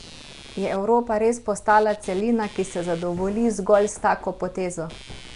Je Evropa res postala celina, ki se zadovolji zgolj s tako potezo?